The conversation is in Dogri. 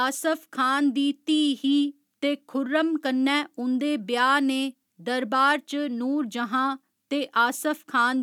आसफ खान दी धीऽ ही ते खुर्रम कन्नै उं'दे ब्याह् ने दरबार च नूरजहाँ ते आसफ खान